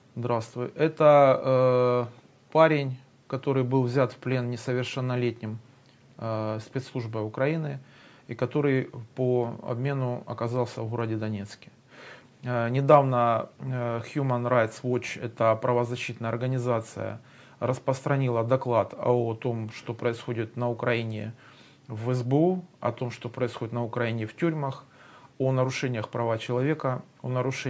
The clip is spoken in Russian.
Здравствуй. Это э, парень, который был взят в плен несовершеннолетним спецслужбой Украины и который по обмену оказался в городе Донецке. Недавно Human Rights Watch, это правозащитная организация, распространила доклад о том, что происходит на Украине в СБУ о том, что происходит на Украине в тюрьмах, о нарушениях права человека, о нарушениях,